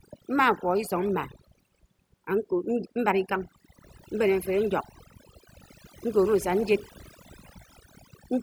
mma kwo̱k iso̱ng mma̱, mbara ián, m̃beṉ áfele ñjuk, ñkono̱ uson ñjed,